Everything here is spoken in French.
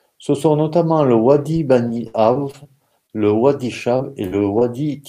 Ce sont notamment le Wadi Bani Awf, le Wadi Shab et le Wadi